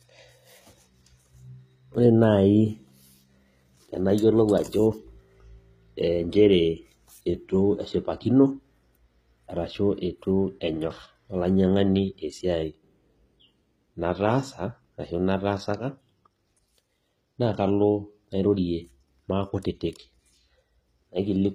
Ore nai enayiolou ajo eh nchere itu eshipakino, arashu itu enyor olainyang'ani esiai nataasa, arashu nataasaka, nakalo nairorie maakutitik. Naikilikwan